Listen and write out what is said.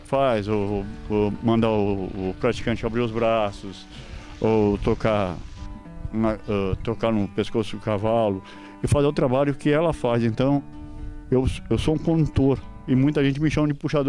faz, ou, ou mandar o, o, praticante abrir os braços, ou tocar, na, uh, tocar no pescoço do cavalo, e fazer o trabalho que ela faz. Então, eu, eu sou um condutor e muita gente me chama de puxador